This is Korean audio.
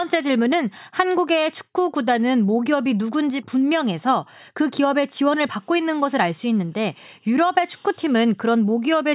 번째 질문은 한국의 축구 구단은 모기업이 누군지 분명해서 그 기업의 지원을 받고 있는 것을 알 수 있는데 유럽의 축구팀은 그런 모기업의